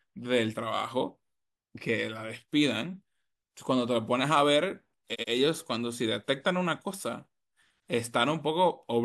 del trabajo, que la despidan, cuando te lo pones a ver, ellos cuando si detectan una cosa están un poco